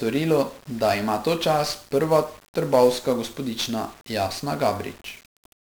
storilo, da ima to čast prva trbovska gospodična Jasna Gabrič.